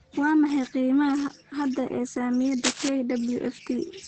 Waa maxay qiimaha hadda ee saamiyada kwft?